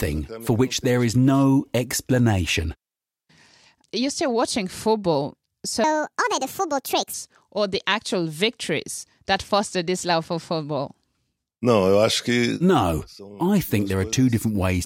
for which there is no explanation. You're still watching football, so are there the football tricks or the actual victories that foster this love for football? No, I think there are two different ways